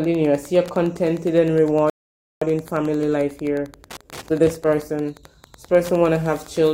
telling you, I see a contented and rewarding family life here with this person. This person want to have children